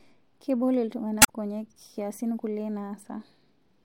Kebol ltung'ana nkonyek kiasin kulie naasa